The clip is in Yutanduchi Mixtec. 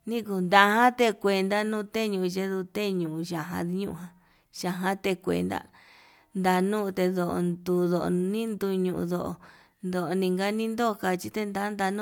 nikundajate kuenta no'o teñuu yuu teñun ya'á nujan yajate cuenta ndanute nduntudo nii, tuñuu ndo'o ndonja ninota dunka chikantani